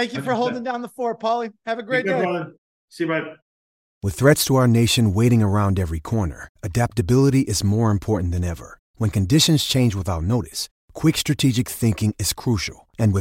Thank you for holding down the fort, Paulie. Have a great day. See you, bye. With threats to our nation waiting around every corner, adaptability is more important than ever. When conditions change without notice, quick strategic thinking is crucial. And with